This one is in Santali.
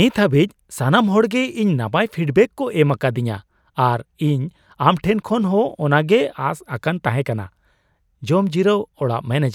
ᱱᱤᱛ ᱦᱟᱹᱵᱤᱡ ᱥᱟᱱᱟᱢ ᱦᱚᱲᱜᱮ ᱤᱧ ᱱᱟᱯᱟᱭ ᱯᱷᱤᱰᱵᱮᱠ ᱠᱚ ᱮᱢ ᱟᱠᱟᱫᱤᱧᱟᱹ ᱟᱨ ᱤᱧ ᱟᱢ ᱴᱷᱮᱱ ᱠᱷᱚᱱ ᱦᱚᱸ ᱚᱱᱟ ᱜᱮ ᱟᱸᱥ ᱟᱠᱟᱱ ᱛᱟᱦᱮᱸ ᱠᱟᱱᱟ ᱾ (ᱡᱚᱢᱡᱤᱨᱟᱹᱣ ᱚᱲᱟᱜ ᱢᱚᱱᱮᱡᱟᱨ)